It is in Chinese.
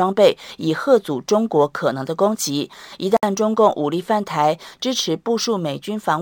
装备，以贺阻中国可能的攻击。一旦中共武力犯，台支持部署美军防